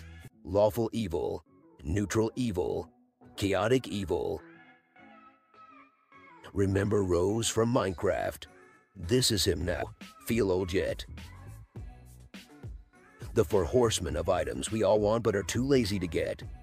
lawful evil, neutral evil, chaotic evil. Remember Rose from Minecraft? This is him now. Feel old yet the four horsemen of items we all want but are too lazy to get.